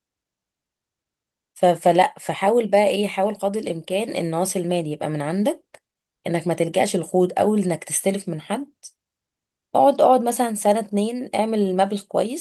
ف- فلا فحاول بقى ايه حاول قدر الامكان ان راس المال يبقى من عندك انك ما تلجأش القروض او انك تستلف من حد اقعد اقعد مثلا سنة اتنين اعمل مبلغ كويس